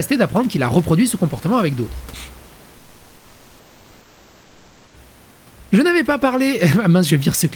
d'apprendre qu'il a reproduit ce comportement avec d'autres. Je n'avais pas parlé. Ah mince, je vire ce